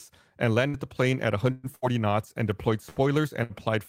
and landed the plane at 140 knots and deployed spoilers and applied